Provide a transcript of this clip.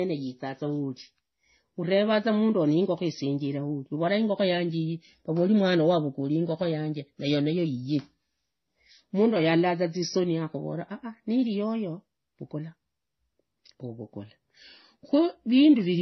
yene wari, ureraza manduoyo na ingokho isinjire wari, ravori ingokho yanje iyi varoni mwana wowo avukhuli ingokho yanje na yoyo iyi, mundogo halla zisoni hakhuvola ah niri yoyo rugulla uvugula, khu vindu riri